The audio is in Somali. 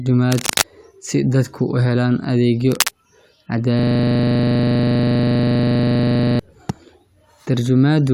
turjumaad si dadku u helaan adeegyo cadaalad Tarjumaddu